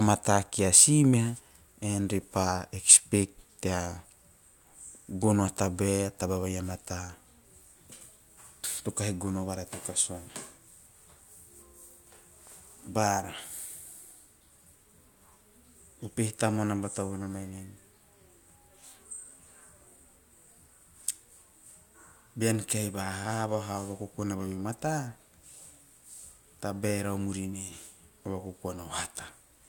vamata kia meha si a aba ean re pa 'expect' tea gono a tabae, a taba vai a mata to kahi gono vara teo kasuana. Bara, upehe tamuana bata vonom en bean kahi vahana tamuana batanom. O vakokona vai o mata, a tabae rau murinae, o vakokona vai o hata.